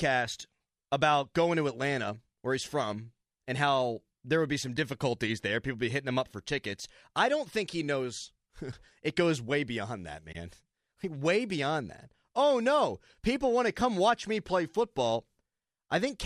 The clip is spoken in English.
podcast about going to Atlanta, where he's from, and how there would be some difficulties there. People be hitting him up for tickets. I don't think he knows it goes way beyond that, man. Like, way beyond that. Oh no, people want to come watch me play football. I think